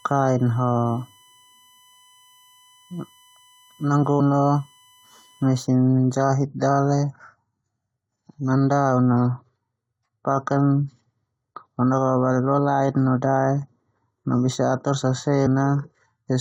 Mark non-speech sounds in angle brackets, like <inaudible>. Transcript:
kain ho ningkukdinlo mesin jahit dale <noise> nandauk a nakababalen lo lain no daeno bisa ator seseun a